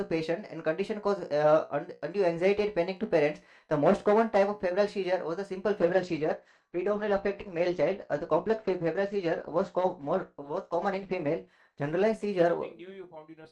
patient and condition cause uh, undue anxiety and panic to parents. The most common type of febrile seizure was the simple febrile seizure, predominantly affecting male child. Uh, the complex febrile seizure was co more was common in female. Generalized seizure. Anything new you found in a